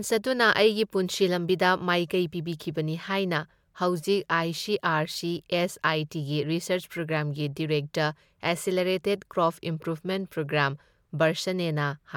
ꯑꯗꯨꯅ ꯑꯩꯒꯤ ꯄꯨꯟꯁꯤ ꯂꯝꯕꯤꯗ ꯃꯥꯏꯀꯩ ꯄꯤꯈꯤꯕꯅꯤ ꯍꯥꯏꯅ ꯍꯧꯖꯤꯛ ꯑꯏꯁꯤꯑꯔꯁꯤꯑꯦꯁꯑꯏꯇꯤꯒꯤ ꯔꯤꯁꯔꯖ ꯄ꯭ꯔꯣꯒ꯭ꯔꯥꯝꯒꯤ director accelerated crop improvement program ꯕꯥꯔꯁꯥꯅꯦꯅ